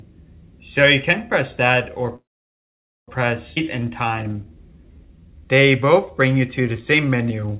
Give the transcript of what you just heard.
So you can press that or press date and time. They both bring you to the same menu.